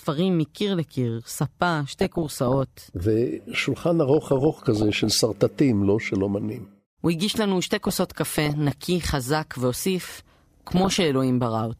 ספרים מקיר לקיר, ספה, שתי קורסאות. ושולחן ארוך ארוך כזה של סרטטים, לא של אומנים. הוא הגיש לנו שתי כוסות קפה, נקי, חזק, והוסיף, כמו שאלוהים ברא אותו.